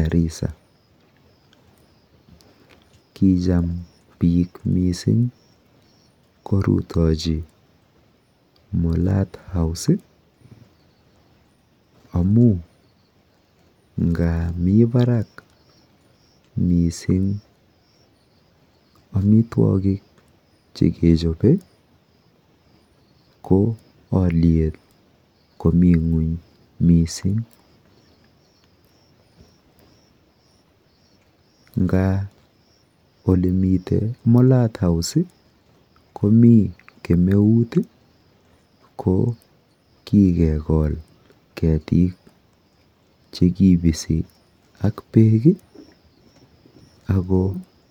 Garissa. Kicham biik mising korutochi Mulat house, amu nga mi barak mising amitwokik chekechope, ko alyet komi ng'uny mising. Ngaa olemite Molat house komi kemeut ako kikekol ketik chekibisi ak beek ako